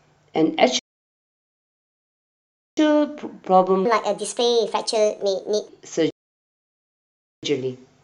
an actual problem like a displaced fracture may need surgery